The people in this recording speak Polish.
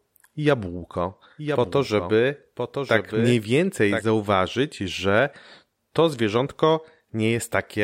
jabłko po to, żeby tak mniej więcej zauważyć, że to zwierzątko nie jest takie